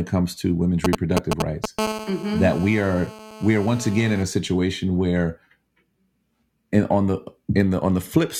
it comes to women's reproductive rights mm-hmm. that we are we are once again in a situation where on the in the on the flip